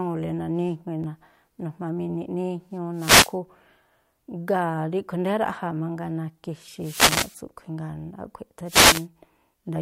nanújŋuii̱, naꞌnu̱jma mini̱ꞌ níjñúú, nakhúú, jngáa̱ ríꞌkhui̱ ndayáraꞌjaa̱ mangaa, naki̱xi̱i̱ xu̱wáánꞌ tsúꞌkhui̱, ngáa̱ a̱ꞌkhui̱ eꞌthá rí